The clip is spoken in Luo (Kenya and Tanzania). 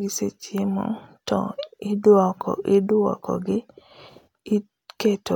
gisechiemo to iduoko, iduokogi, iketogi